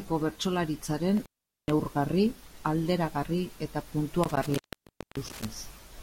bertsolaritzaren neurgarri, alderagarri eta puntuagarriena,